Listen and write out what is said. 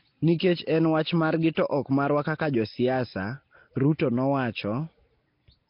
nikech en wach margi to ok marwa kaka josiasa, Ruto nowacho,